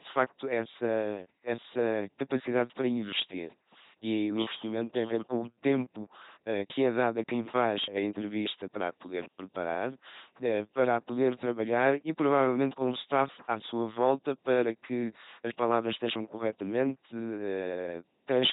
de facto, essa, essa capacidade para investir. E aí o investimento tem a ver com o tempo uh, que é dado a quem faz a entrevista para a poder preparar, uh, para a poder trabalhar e provavelmente com o staff à sua volta para que as palavras estejam corretamente uh,